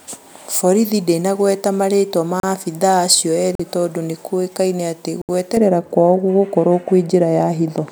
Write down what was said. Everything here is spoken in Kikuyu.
Borithi ndĩnagweta marĩĩtwa ma maabithaa acio erĩ tondũ nĩ kũĩkaine atĩ gwĩtetera kwao gũgũkorwo kwi njĩra ya hitho.